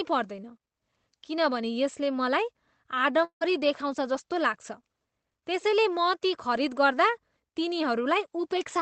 पर्दैन किनभने यसले मलाई आडम्बरी देखाउँछ जस्तो लाग्छ, त्यसैले म ती खरीद गर्दा तिनीहरूलाई उपेक्षा